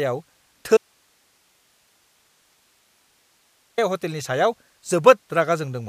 बे ह'टेलनि सायाव जोबोद रागा जोंदोंमोन।